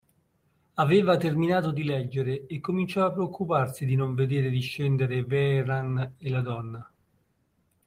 Aveva terminato di leggere e cominciava a preoccuparsi di non vedere discendere Vehrehan e la donna.